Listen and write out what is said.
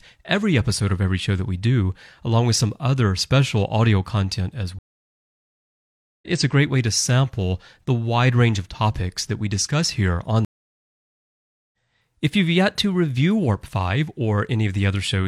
every episode of every show that we do, along with some other special audio content as it's a great way to sample the wide range of topics that we discuss here on If you've yet to review Warp 5 or any of the other shows